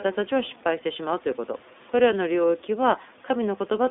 私たちは失敗してしまうということ。これらの領域は神の言葉と